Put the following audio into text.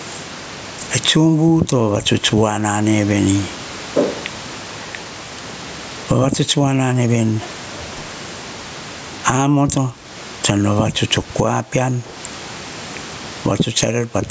e tsubu to vavatuts voa na neveni, amoto tsan vavatuts o kua pean, vavatuts arior